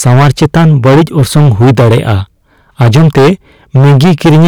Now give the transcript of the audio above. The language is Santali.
ᱥᱟᱶᱟᱨ ᱪᱮᱛᱟᱱ ᱵᱟᱹᱲᱤᱡ ᱚᱨᱥᱚᱝ ᱦᱩᱭ ᱫᱟᱲᱮᱭᱟᱜᱼᱟ ᱟᱸᱧᱡᱚᱢᱛᱮ ᱢᱮᱜᱤ ᱠᱤᱨᱤᱧᱤᱧ